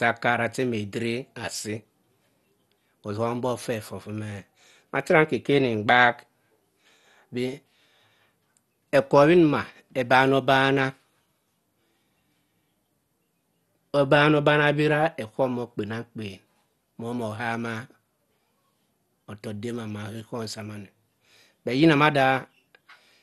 cha okara cha eme adiri asi osom-bbok phe vum-e ekobi nduma ebom obama bi ta ekhommott kpenamkpem moh omor ohama offohk dema nva ka ikhom sa manan =e. bat yina mada